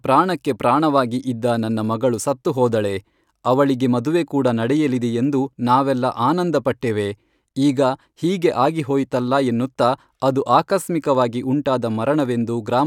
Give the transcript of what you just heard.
ಪ್ರಾಣಕ್ಕೆ ಪ್ರಾಣವಾಗಿ ಇದ್ದ ನನ್ನ ಮಗಳು ಸತ್ತು ಹೋದಳೇ ಅವಳಿಗೆ ಮದುವೆ ಕೂಡಾ ನಡೆಯಲಿದೆಯೆಂದು ನಾವೆಲ್ಲಾ ಆನಂದ ಪಟ್ಟೆವೇ ಈಗ ಹೀಗೆ ಆಗಿ ಹೋಯಿತಲ್ಲಾ ಎನ್ನುತ್ತಾ ಅದು ಆಕಸ್ಮಿಕವಾಗಿ ಉಂಟಾದ ಮರಣವೆಂದು